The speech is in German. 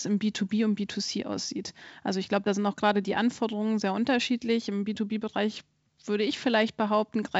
im B2B und B2C aussieht. Also ich glaube, da sind auch gerade die Anforderungen sehr unterschiedlich. Im B2B-Bereich würde ich vielleicht behaupten,